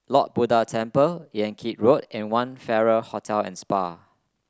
Lord Buddha Temple Yan Kit Road and One Farrer Hotel and Spa